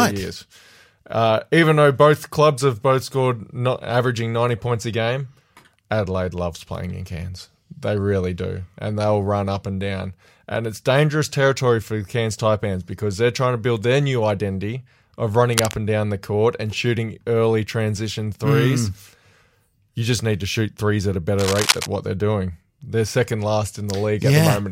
right. years. Uh, even though both clubs have both scored not averaging 90 points a game, Adelaide loves playing in Cairns. They really do. And they'll run up and down. And it's dangerous territory for the Cairns Taipans because they're trying to build their new identity of running up and down the court and shooting early transition threes. Mm you just need to shoot threes at a better rate than what they're doing. They're second last in the league at yeah. the moment